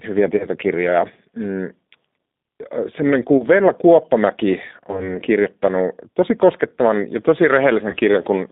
hyviä tietokirjoja. Mm, semmoinen kuin Venla Kuoppamäki on kirjoittanut tosi koskettavan ja tosi rehellisen kirjan, kun